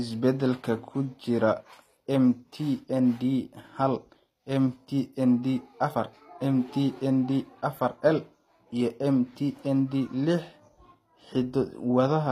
Isbeddellada ku jira MT ND hal, MT ND afar, MT ND afar L, iyo MT ND lix hiddo-wadaha